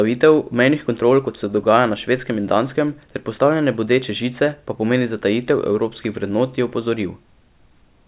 vzpostavitev mejnih kontrol, kot se dogaja na Švedskem in Danskem, ter postavljanje bodeče žice pa pomeni zatajitev evropskih vrednot, je opozoril.